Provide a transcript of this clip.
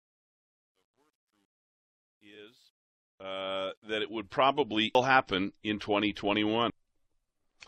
truth, the worst truth, is uh, that it would probably happen in 2021.